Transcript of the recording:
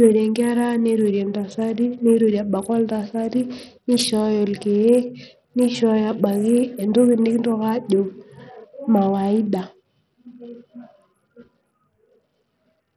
nirorie nkera nirorie intasati nirorie embaiki intasati nishooyo irkeek nishooyo ebaiki entoki nikintoki aajo mawaidha.